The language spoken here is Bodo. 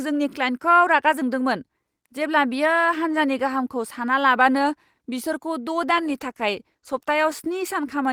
जोंनि क्लाइन्टखौ रागा जोंदोंमोन, जेब्ला बियो हान्जानि गाहामखौ सानालाबानो बिसोरखौ द' दाननि थाखाय सप्तायाव स्नि सान खामानि